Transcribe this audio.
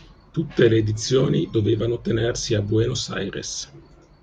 Tutte le edizioni dovevano tenersi a Buenos Aires.